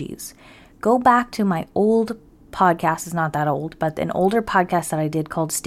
Go back to my old podcast, it's not that old, but an older podcast that I did called